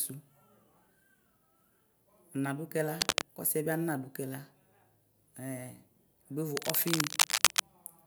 nadʋkɛ la kʋ ɔsiɛbi ana dʋ kɛla ebevʋ ɔfini